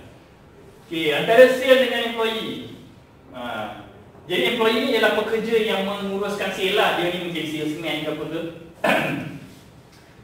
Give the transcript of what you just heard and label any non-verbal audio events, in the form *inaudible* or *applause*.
okey antara sale dengan employee uh, jadi employee ni ialah pekerja yang menguruskan sale lah Dia ni mungkin salesman ke apa ke *clears throat*